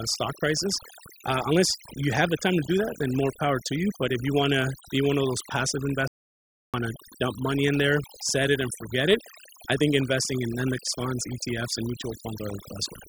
stock prices. Uh, unless you have the time to do that, then more power to you. But if you want to be one of those passive investors want to dump money in there, set it and forget it. I think investing in index funds, ETFs, and mutual funds are the best way to